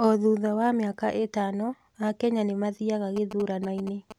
o thutha wa mĩaka ĩtano aakenya nĩmathiaga gĩthurano-ini